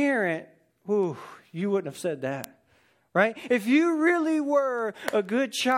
parent, whew, you wouldn't have said that, right? If you really were a good